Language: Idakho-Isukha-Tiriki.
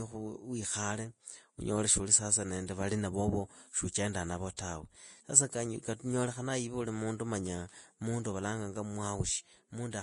wiikhale, unyole sasa shuli nende valina vovo. shuuchendaa navo tawe. Sasa kanyolekhana iwe uli mundu manyaa mundu wa valanganga mwaushi, mundu